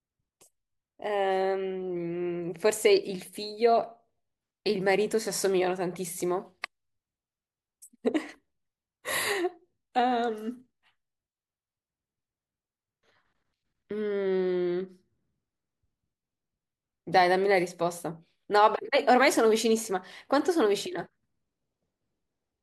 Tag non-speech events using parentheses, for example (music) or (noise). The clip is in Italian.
Ehm, forse il figlio e il marito si assomigliano tantissimo. (laughs) Ehm, mm, dai, dammi la risposta. No, vabbè, ormai ormai sono vicinissima. Quanto sono vicina?